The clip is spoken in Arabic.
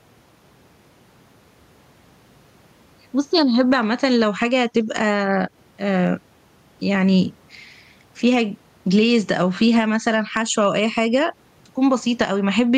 بصي انا بحب عامة لو حاجة تبقى آه يعني فيها جليزد او فيها مثلا حشوة او اي حاجة تكون بسيطة قوي ما احبش